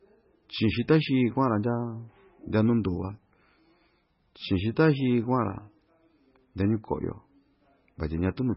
chi'in xita xii kua'an‑ra ndyaa ndya nunduva chi'in xita xii kua'an‑ra ndyaa ñuko'yo vatyi ñatu